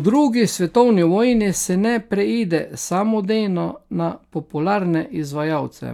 drugi svetovni vojni se ne preide samodejno na popularne izvajalce.